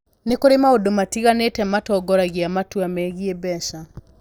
Nĩ kũrĩ maũndũ matiganĩte matongoragia matua megiĩ mbeca.